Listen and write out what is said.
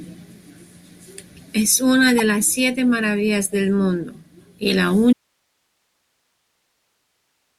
Es una de las Siete Maravillas del Mundo, y la única